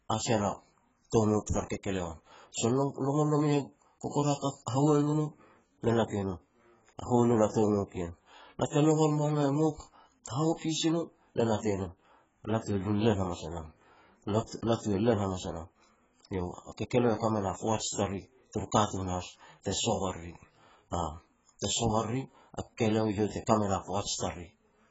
asia na tou ngok tara kekeleo. Sol -lo longon nom eiau kokorakook ha-hahualu no, le natei nom hahualo na tou ngok ien, na te longon moa lo e ngok hahopis i no, le natei nom latu e lunlen hamas a nam. Latu-latu e len hamas a nam, eiau a kekeleo ka me na poaj tariri, turu katun has to soh war riri te soh wa riri a kekeleo eiau te ka me na poaj tariri